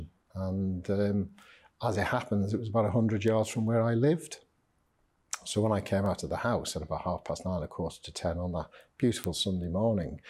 And um, as it happens, it was about hundred yards from where I lived. So when I came out of the house at about half past nine, a quarter to ten on that beautiful Sunday morning,